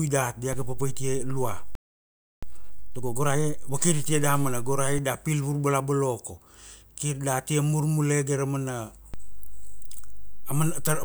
dat. Dia ga papait ia lua. Tago go ra e, vakir itia damana. Gora e da pil vurbolabolo ko. Kir da tia mur mulege ra mana, a mana ta,